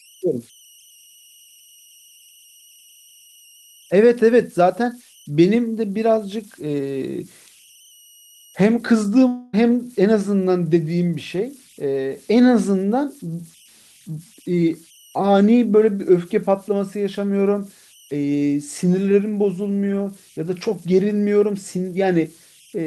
kızıyorum. Evet evet zaten benim de birazcık e, Hem kızdığım hem en azından dediğim bir şey. Ee, en azından e, ani böyle bir öfke patlaması yaşamıyorum. Ee, sinirlerim bozulmuyor ya da çok gerilmiyorum. Sin yani